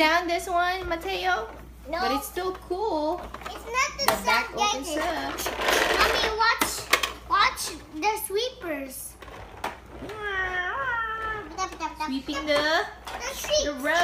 sound, this one, Mateo. No. But it's still cool. It's not the, the back opens up. Mommy, watch, watch the sweepers. Sweeping the the, street. the road,